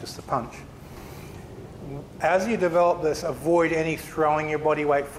the punch as you develop this, avoid any throwing your body weight